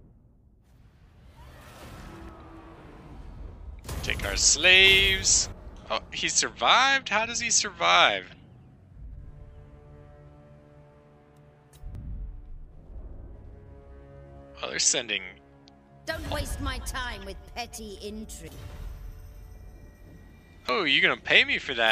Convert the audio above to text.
Take our slaves. Oh, he survived? How does he survive? Well, they're sending... Don't waste my time with petty intrigue. Oh, you're gonna pay me for that?